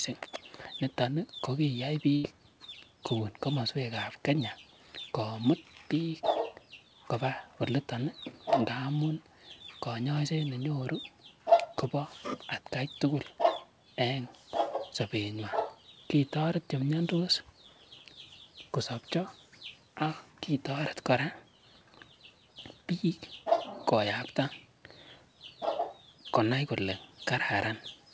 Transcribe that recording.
Niton kogiyai biik kobun komoswek ab Kenya komut biik koba oliton ngaun konyoiset nenyoru kobo atkai tugul en sobenywan. Kitoret che miandos kosobcho ak kitoret kora biik koyapta konai kole kararan